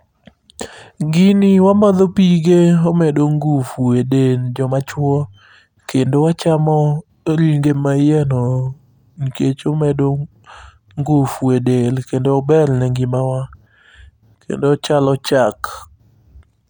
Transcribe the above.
Gini wamodho pige, omedo ngufu e dend joma chuo, kendo wachamo ringe ma iye no nikech omedo ngufu e del, kendo ober ne ngimawa kendo ochalo chak.